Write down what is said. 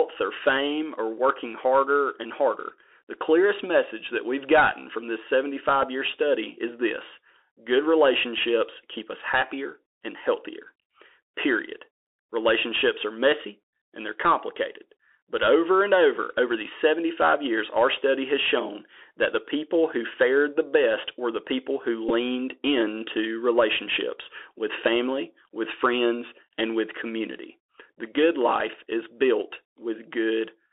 or fame or working harder and harder. The clearest message that we've gotten from this 75 year study is this Good relationships keep us happier and healthier. Period. Relationships are messy and they're complicated. But over and over, over these 75 years, our study has shown that the people who fared the best were the people who leaned into relationships with family, with friends, and with community. The good life is built with good